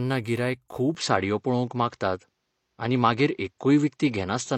जेन्ना गिरायक खूब साडयो पळोवंक मागतात आनी मागीर एक्कूय विकती घेनासतना